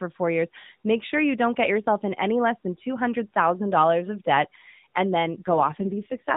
for four years. Make sure you don't get yourself in any less than $200,000 of debt and then go off and be